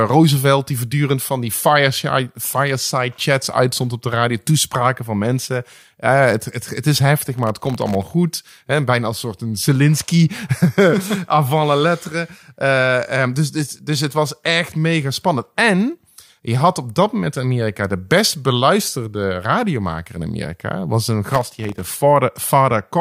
Roosevelt die voortdurend van die fireside, fireside chats uitzond op de radio. Toespraken van mensen. Eh, het, het, is heftig, maar het komt allemaal goed. Hè? Bijna als een soort een Zelensky avant la lettre. Ehm, dus, dus, dus het was echt mega spannend. En je had op dat moment in Amerika de best beluisterde radiomaker in Amerika. was een gast die heette Father, Father